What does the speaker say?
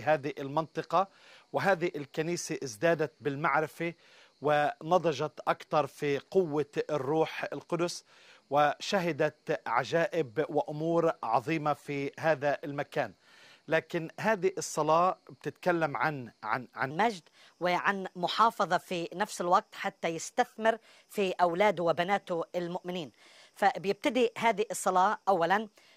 هذه المنطقة وهذه الكنيسة ازدادت بالمعرفة ونضجت أكثر في قوة الروح القدس وشهدت عجائب وأمور عظيمة في هذا المكان لكن هذه الصلاة بتتكلم عن عن عن مجد وعن محافظة في نفس الوقت حتى يستثمر في أولاده وبناته المؤمنين فبيبتدي هذه الصلاة أولا